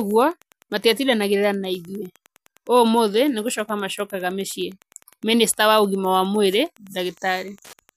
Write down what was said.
ũguo, matiatindanagĩra na ithuĩ. 'Ũũmũũthĩ nĩ gũcoka magacoka mĩciĩ,' Minista wa ũgima wa mwĩrĩ Dr.